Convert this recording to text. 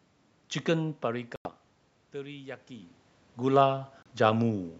Chicken Paprika Teriyaki Gulab Jamun